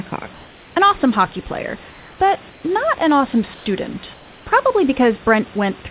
Blackhawks. An awesome hockey player, but not an awesome student. Probably because Brent went